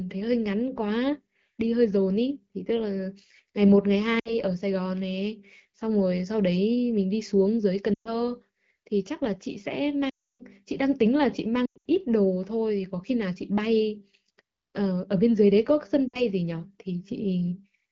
thế hơi ngắn quá, đi hơi dồn ý. Thì tức là ngày một ngày 2 ở Sài Gòn này, xong rồi sau đấy mình đi xuống dưới Cần Thơ thì chắc là chị sẽ mang chị đang tính là chị mang ít đồ thôi thì có khi nào chị bay ờ, ở bên dưới đấy có sân gì nhở Thì chị